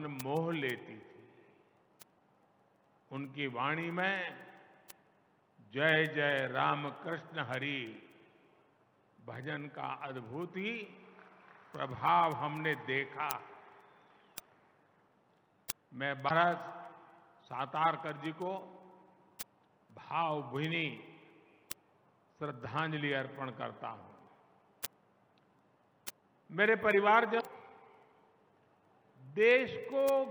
मोह लेती थी उनकी वाणी में जय जय राम कृष्ण हरि भजन का अद्भुत ही प्रभाव हमने देखा मैं महाराज सातारकर जी को भावभीनी श्रद्धांजलि अर्पण करता हूं मेरे परिवारजनों देश को